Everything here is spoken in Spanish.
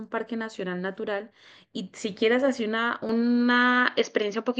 un parque nacional natural. Y si quieres hacer una, una experiencia un poquito